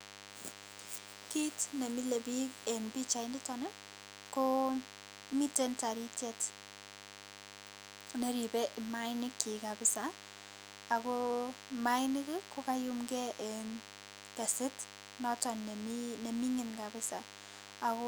Kit nemile bik en pichainiton ii koo miten taritiet neribee imaainikchik kabisa, ako maainik ko kayumngee en kesit noton nemingin kabisa, ako